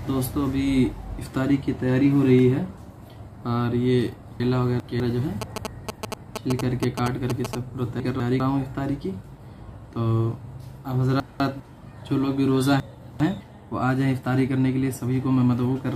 दोस्तों अभी इफ्तारी की तैयारी हो रही है और ये केला वगैरह जो है छिल करके काट करके सब पूरा तैयारी कर रहा हूँ इफ्तारी की तो अब हजरात जो लोग भी रोज़ा हैं वो आ जाएँ इफ्तारी करने के लिए सभी को मैं मदबू कर